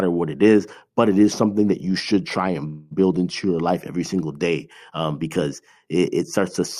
what it is, but it is something that you should try and build into your life every single day um, because it, it, starts to